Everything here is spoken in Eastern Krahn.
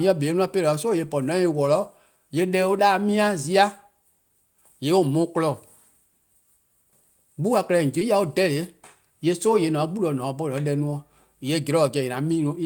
eh 'di 'de :on se sobo' deh no :on se-eh worlor:, :yee' deh an 'da-dih-a 'me-a zi-a :yee' eh mu :on :kpon. 'Gbu-a klehkpeh :on pobo-uh ya on dirty-', :yee' sobo' deh :ne 'de 'gbu 'de :on se 'bhorn :on 'ye deh no, zorn taa zen :yee' :an 'me-a